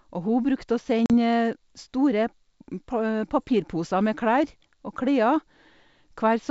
Og hun brukte å sende store pa papirposer med klær og klær hver